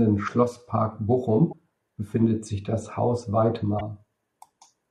"Schlosspark Bochum" befindet sich das "Haus Weitmar".